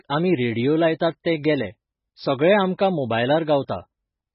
आमी रेडियो लायताले तें गेलें. सगळें आमकां मोबायलार गावता.